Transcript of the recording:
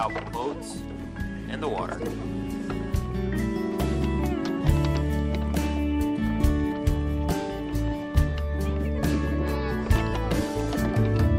boats and the water.